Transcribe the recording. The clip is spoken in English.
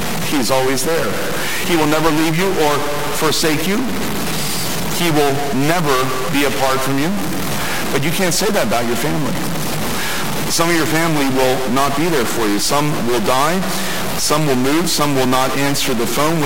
He's always there. He will never leave you or forsake you. He will never be apart from you. But you can't say that about your family. Some of your family will not be there for you. Some will die. Some will move. Some will not answer the phone